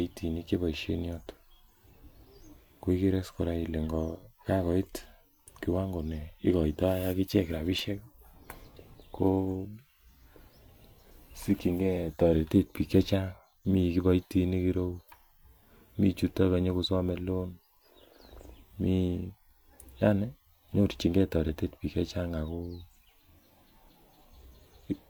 kiboitinik koigere kora kele kiwango nebo rabisiek ko sikchinge ko mi kiboitinik ireu , mi chuton kanyokosame loan nyorchinige taretet bik chechang